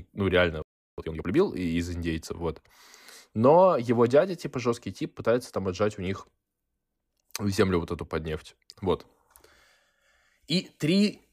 ну, реально, вот и он ее полюбил и, из индейцев, вот. Но его дядя, типа, жесткий тип, пытается там отжать у них землю вот эту под нефть, вот. И три